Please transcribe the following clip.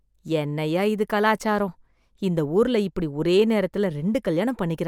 என்னய்யா இது கலாச்சாரம்.. இந்த ஊர்ல இப்படி ஒரே நேரத்துல ரெண்டு கல்யாணம்